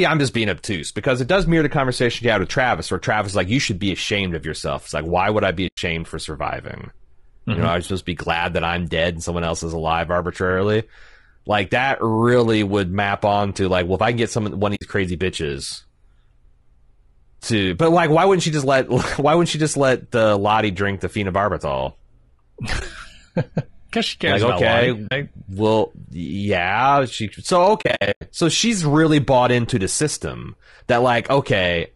I'm just being obtuse because it does mirror the conversation you had with Travis, where Travis is like, "You should be ashamed of yourself." It's like, why would I be ashamed for surviving? Mm-hmm. You know, I'm mm-hmm. supposed to be glad that I'm dead and someone else is alive arbitrarily. Like that really would map onto like, well, if I can get some one of these crazy bitches to, but like, why wouldn't she just let? Why wouldn't she just let the Lottie drink the phenobarbital? Because she cares like, okay, Lottie. well, yeah, she. So okay, so she's really bought into the system that like, okay,